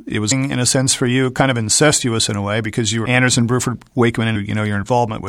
it was lasting in a sense for you, kind of incestuous in a way because you Anderson, Bruford, Wakeman, and you know your involvement